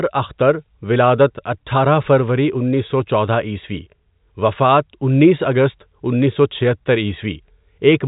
اختر ولادت ۱۸ فروری ۱۹۱۴ء وفات ۱۹ اگست ۱۹۷۶ء ایک